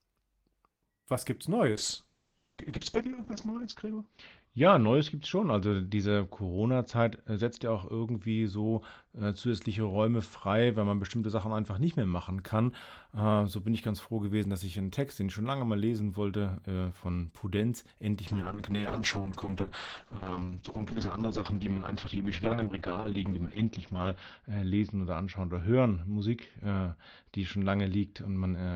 Was gibt's Neues? Gibt's bei dir irgendwas Neues, Gregor? Ja, Neues gibt es schon. Also diese Corona-Zeit äh, setzt ja auch irgendwie so äh, zusätzliche Räume frei, weil man bestimmte Sachen einfach nicht mehr machen kann. Äh, so bin ich ganz froh gewesen, dass ich einen Text, den ich schon lange mal lesen wollte, äh, von Pudenz endlich mir an, näher anschauen konnte. Ähm, so, und gewisse andere Sachen, die man einfach, die irgendwie schon lange im Regal liegen, die man endlich mal äh, lesen oder anschauen oder hören. Musik, äh, die schon lange liegt und man